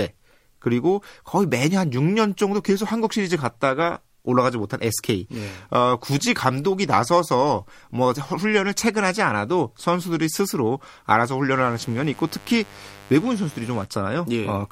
그리고 거의 매년 한 6년 정도 계속 한국 시리즈 갔다가 올라가지 못한 SK. 예. 어, 굳이 감독이 나서서 뭐 훈련을 체근하지 않아도 선수들이 스스로 알아서 훈련을 하는 측면이 있고 특히 외국인 선수들이 좀 왔잖아요. 예. 어,